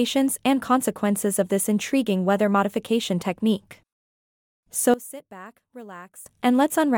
implications and consequences of this intriguing weather modification technique. So sit back, relax, and let's